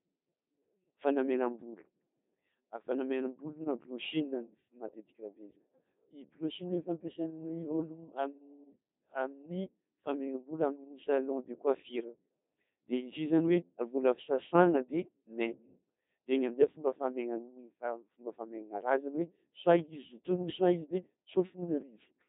fanamenam-bolo, a fanamenam-bolo brôsina matetika rabezina i brôsina io fa ampiasain'ny ologno amin'ny amin'ny famainam-bolo amin'ny salon de coiffure, de izy io zany hoe volo avy sasana de megniny de igny amizay fomba famegna- fomba famegnana raha zany hoe soit izy sontoniny soit izy de tsofon'ny rivotro.